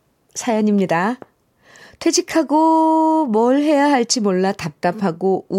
사연입니다. 퇴직하고 뭘 해야 할지 몰라 답답하고